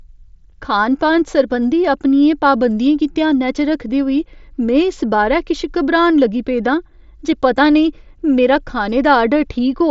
खान पान सरबंधी अपनियें पाबंदियें गी ध्यानै च रखदे होई, में इस बारै किश घबरान लगी पेदा आं जे पता नेईं मेरा खाने दा आर्डर ठीक